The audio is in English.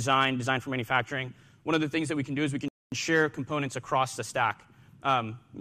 design, design for manufacturing, one of the things that we can do is we can share components across the stack. Um,